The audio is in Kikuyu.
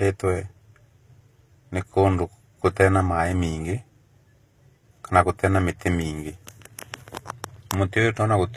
nĩ kũndũ gũtarĩ na maaĩ maingĩ kana gũtarĩ na mĩtĩ mĩingĩ. Mũtĩ ũyũ gũtirĩ